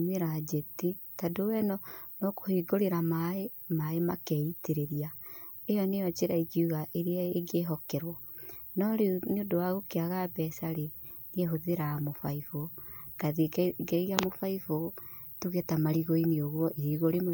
njeti tondũ we no kũhingũrĩra maĩ, maĩ makeitĩrĩria. ĩyo nĩyo njĩra ĩra ingiuga ĩngĩhokerwo. No rĩu nĩ ũndũ wa gũkĩaga mbeca-rĩ, niĩ hũthagĩra mũbaibu, ngathiĩ ngaiga mũbaibũ tuge ta marigũ-inĩ ũguo, irigũ rĩmwe